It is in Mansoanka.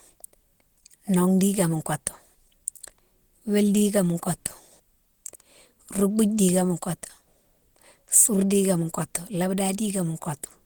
nong dikema mon kotou, wille dikema mo kotou, roumbou dikema mo kotou, soure dikema mo kotou, nabadaye dikema mo kotou,